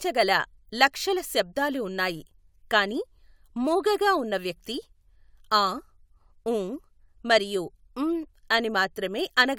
లక్షల శబ్దాలు ఉన్నాయి కానీ మూగగా ఉన్న వ్యక్తి ఆ ఊ మరియు మ్ అని మాత్రమే